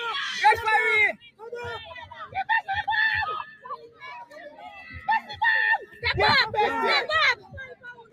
Referee. Step up. Step up.